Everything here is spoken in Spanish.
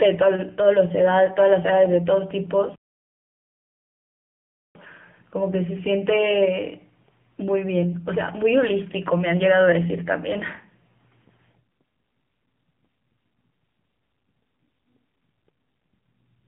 de todas todos los edad, todas las edades, de todos tipos, como que se siente muy bien, o sea, muy holístico, me han llegado a decir también.